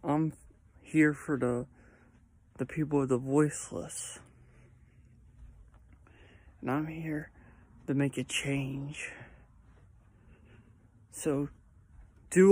I'm here for the the people of the voiceless. And I'm here to make a change. So do